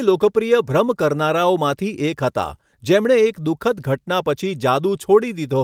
લોકપ્રિય ભ્રમ કરનારાઓમાંથી એક હતા જેમણે એક દુઃખદ ઘટના પછી જાદુ છોડી દીધો